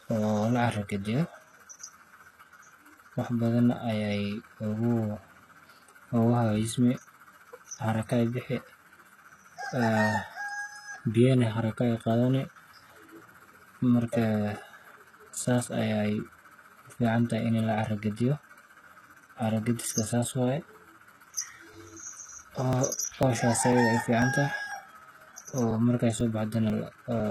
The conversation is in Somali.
la carra gadiyo Haragga ayey bixisaa, biyana haragga way qaadataa. Marka sidaas ayay u fiicantahay in la carra gadiyo. Carra gadiska sidaas weeye oo bahashaas sidaas ayay u fiicantahay oo marka ay soo baxdana